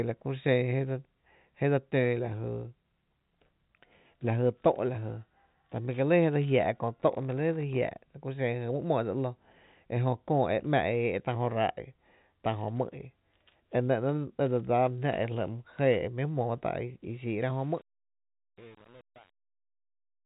la ku xen je dse tǿǿ la jy lajy tó’ lajy ta jmí kie’ lɇ je dse jiáá’ kö tö’ jmí’ lɇ je dse jiaa’ la ku xen jy mý ‘mo e dse ‘ló, ejö kö e ‘mⱥ e éé’ tá’ jö ráá’ i tá’ jö mý’ i, enɇ ‘néé’ e dse dsáá na jná e jli’ my jɇɇ e jmí’ jmóó tá’ i xiira jö my’ e la lɇ tá e jmóó, la lɇ e mi